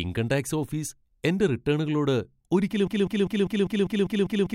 income tax office എന്റെ റിട്ടേണുകളോട് ഒരിക്കലും